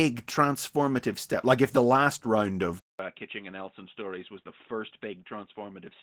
big transformative step. Like if the last round of uh, Kitching and Elson stories was the first big transformative